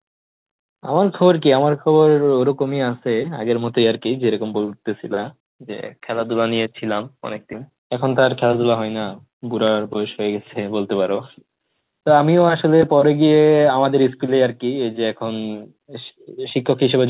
আমার খবর কি আমার খবর ওরকমই আছে আগের মতোই আর কি যেরকম বলতেছিলা যে খেলাধুলা নিয়ে ছিলাম অনেকদিন এখন তো আর খেলাধুলা হয় না বুড়ার বয়স হয়ে গেছে বলতে পারো তো আমিও আসলে পরে গিয়ে আমাদের স্কুলে আর কি এই যে এখন শি- শিক্ষক হিসেবে